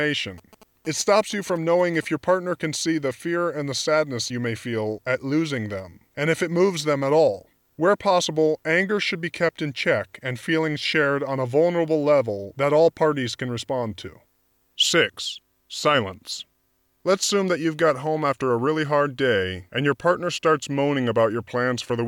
information. It stops you from knowing if your partner can see the fear and the sadness you may feel at losing them, and if it moves them at all. Where possible, anger should be kept in check and feelings shared on a vulnerable level that all parties can respond to. 6. Silence. Let's assume that you've got home after a really hard day and your partner starts moaning about your plans for the